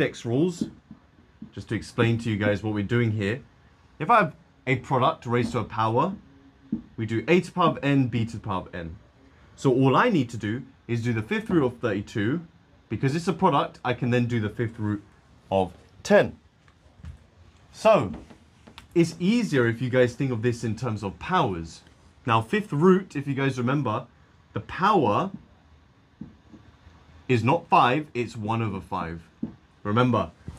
index rules, just to explain to you guys what we're doing here, if I have a product raised to a power, we do a to the power of n, b to the power of n. So all I need to do is do the fifth root of 32. Because it's a product, I can then do the fifth root of 10. So it's easier if you guys think of this in terms of powers. Now, fifth root, if you guys remember, the power is not 5, it's 1 over 5. Remember,